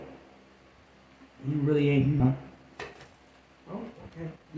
You really ain't, you huh? Oh, okay.